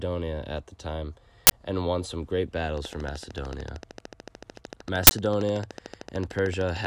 Macedonia at the time and won some great battles for Macedonia. Macedonia and Persia had